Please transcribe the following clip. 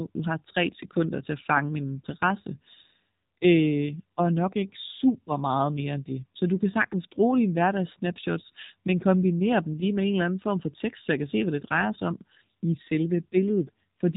du har tre sekunder til at fange min interesse, øh, og nok ikke super meget mere end det. Så du kan sagtens bruge dine hverdags snapshots, men kombinere dem lige med en eller anden form for tekst, så jeg kan se, hvad det drejer sig om i selve billedet, fordi